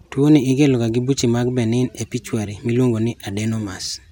Tuo ni ikelo ga gi buche mag benign e pituitary miluongo ni adenomas